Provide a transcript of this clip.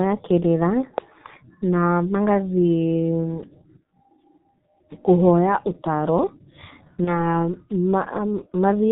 kĩrĩra na magathiĩ kũhoya ũtaro, mathiaga